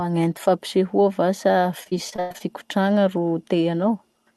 Magnenty fampisehoa va sa fihisà fikotraha ro teanao?